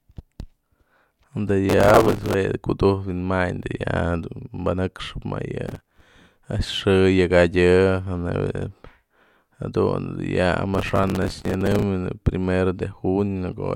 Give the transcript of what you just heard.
Ada'a yabë jue kudu'ujtë wi'inmayn ada'a ya dun banëkxëp më yë a'ax xë yakjadyë nebia jadun dun ya amaxa'an a'ax nyanëm je primero de junio në ko'o